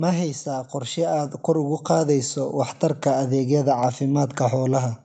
Ma haysaa qorshe aad kor ugu qaadayso waxtarka adeegyada caafimaadka xoolaha?